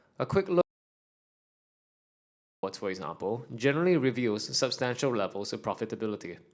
a quick look airports for example generally reveals substantial levels of profitability